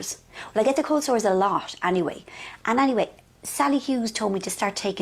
Well, I get the cold sores a lot anyway. And anyway, Sali Hughes told me to start taking